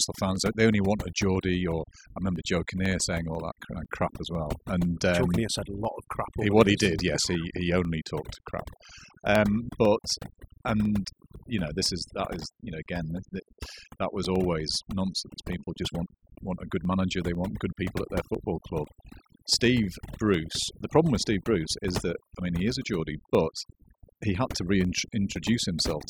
fans they only want a Geordie," or I remember Joe Kinnear saying all that kind of crap as well. And um, Joe Kinnear said a lot of crap. He, what he did, yes, he he only talked crap. Um, but and you know this is that is you know again that was always nonsense people just want want a good manager, they want good people at their football club. Steve Bruce, the problem with Steve Bruce is that, I mean, he is a Geordie, but he had to reintroduce himself to